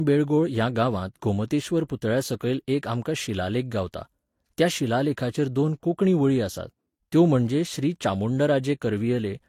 श्रावणबेळगोळ ह्या गांवांत गोमतेश्वर पुतळ्या सकयल एक आमकां शिलालेख गावता. त्या शिलालेखाचेर दोन कोंकणी वळी आसात, त्यो म्हणजे श्री चामुंण्डराजे करवियले,